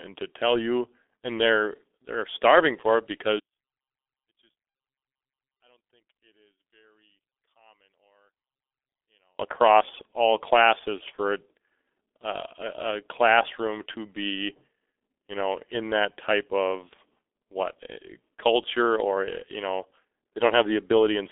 and to tell you and they're they're starving for it because it just i don't think it is very common or you know across all classes for uh, a, a classroom to be you know in that type of what culture or you know they don't have the ability in